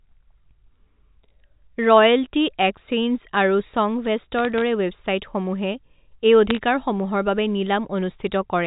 Royalty exchange আৰু চংভেষ্টৰ দৰে ৱেবছাইটসমূহে এই অধিকাৰসমূহৰ বাবে নিলাম অনুষ্ঠিত কৰে।